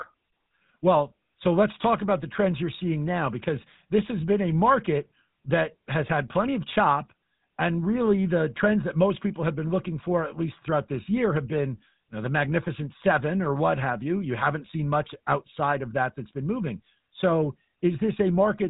Well, so let's talk about the trends you're seeing now because this has been a market that has had plenty of chop and really, the trends that most people have been looking for, at least throughout this year, have been you know, the Magnificent Seven or what have you. You haven't seen much outside of that that's been moving. So, is this a market